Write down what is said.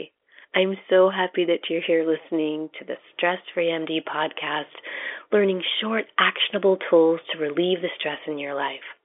I'm so happy that you're here listening to the Stress Free MD podcast, learning short, actionable tools to relieve the stress in your life.